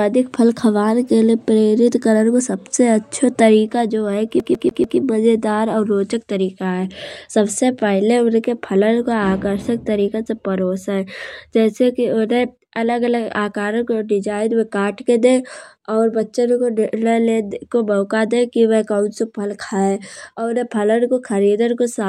अधिक फल खान के लय प्रेरित करन को सबसे अच्छो तरीका जो है कि मजेदार और रोचक तरीका है। सबसे पहिले उनके फलन को आकर्षक तरीकन से परोसे। जैसे कि उन्हें अलग अलग आकार को डिज़ाइन में काट के दे। और बच्चन को निर्णय लेन को मौका दे कि बे कौन सो फल खाए। और उन्हें फलन को खरीदन को